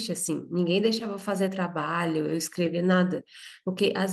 assim. Ninguém deixava eu fazer trabalho, eu escrever nada, porque às